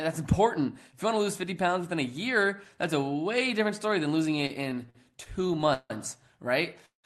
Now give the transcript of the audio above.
That's important. If you want to lose 50 pounds within a year, that's a way different story than losing it in 2 months, right?